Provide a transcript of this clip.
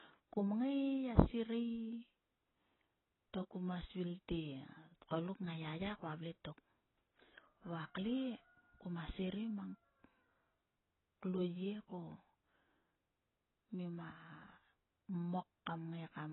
Kum ngai gia sirei to kuma sirei te o tgoluk nga ya kvavletok. Va kle kuma sivei mang klo yie ko mima mmok kam ngai